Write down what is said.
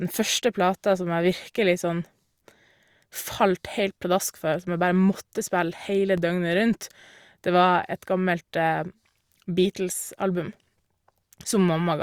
Den første platen som jeg virkelig sånn falt heilt pladask for, som jeg bare måtte spille hele døgnet rundt, det var et gammelt Beatles-album som mamma